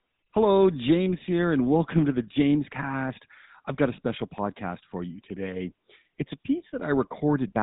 Hello, James here, and welcome to the James Cast. I've got a special podcast for you today. It's a piece that I recorded